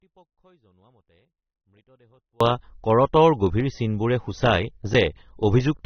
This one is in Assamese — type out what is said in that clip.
পোৱা কৰতৰ গভীৰ চিনবোৰে সূচায় যে